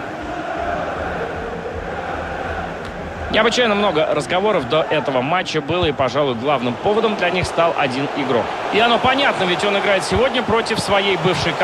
Необычайно много разговоров до этого матча было, и, пожалуй, главным поводом для них стал один игрок. И оно понятно, ведь он играет сегодня против своей бывшей